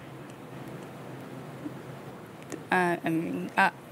uh, I mean, I,